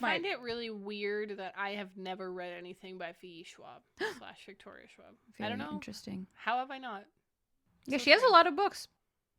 my i find it really weird that i have never read anything by v schwab slash victoria schwab very i don't know interesting how have i not yeah so she has a lot of books